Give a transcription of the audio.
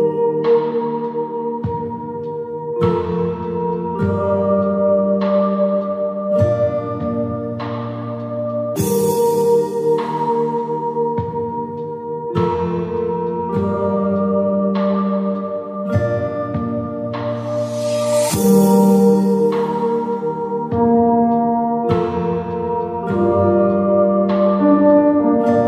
Thank you.